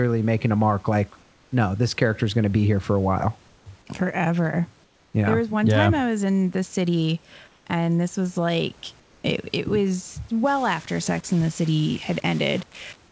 making a mark like, no, this character is going to be here for a while. Forever. Yeah. There was one yeah. time I was in the city and this was like, it, it was well after Sex in the City had ended. And